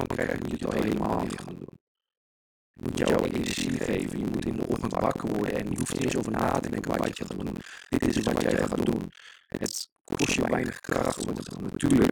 van krijgt, dan moet je het al helemaal niet gaan doen. Het moet jou energie geven. Je moet in de ochtend wakker worden en je hoeft er niet eens over na te denken wat je gaat doen. Dit is wat jij gaat doen. Het kost je weinig kracht om het te gaan doen. Natuurlijk,